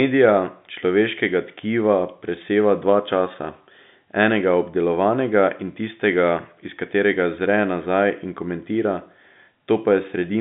Komedija človeškega tkiva preseva dva časa, enega obdelovanega in tistega, iz katerega zre nazaj in komentira, to pa je sredina